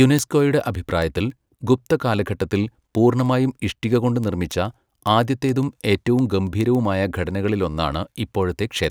യുനെസ്കോയുടെ അഭിപ്രായത്തിൽ, 'ഗുപ്ത കാലഘട്ടത്തിൽ പൂർണ്ണമായും ഇഷ്ടിക കൊണ്ട് നിർമ്മിച്ച ആദ്യത്തേതും ഏറ്റവും ഗംഭീരവുമായ ഘടനകളിലൊന്നാണ് ഇപ്പോഴത്തെ ക്ഷേത്രം'..